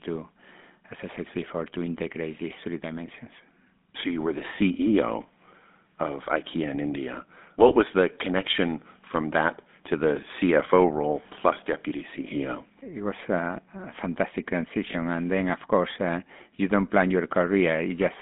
to, as I said before, to integrate these three dimensions. So you were the CEO of IKEA in India. What was the connection from that to the CFO role plus deputy CEO? It was a, a fantastic transition, and then of course uh, you don't plan your career; it just